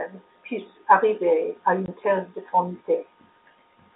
pussent arriver à une telle difformité.